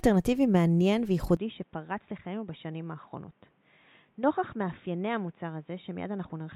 אלטרנטיבי מעניין וייחודי שפרץ לחיינו בשנים האחרונות. נוכח מאפייני המוצר הזה, שמיד אנחנו נרחיב